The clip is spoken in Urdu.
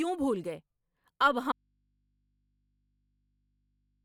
کیوں بھول گئے؟ اب ہم